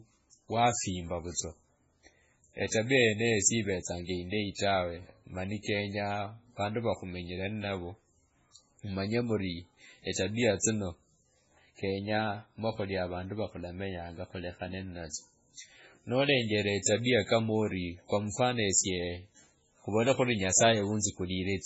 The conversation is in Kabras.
wafimba vutsa. Etabiya yeneyo siyivetsa indeyi tawe mani kenya avandu vakhumenyire ninavo mmanye muri etabiya tsino kenya mushuli avandu vakhulamenyanga khulekhana ninetsyo nolenjele etabiya kama ori kwa mfano esye khuvole khurinyasaye witsukulile